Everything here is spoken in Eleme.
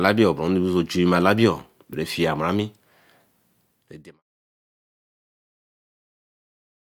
labiyo okunbechue ma labiyo beh afiabarami ede ma baranee.